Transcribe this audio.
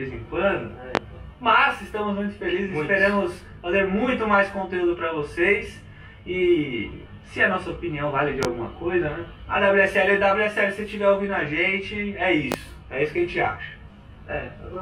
vez em quando. É, então. Mas estamos muito felizes, muito. esperamos fazer muito mais conteúdo para vocês. E se a nossa opinião vale de alguma coisa, né? A WSL é WSL, se estiver ouvindo a gente, é isso. É isso que a gente acha. É, agora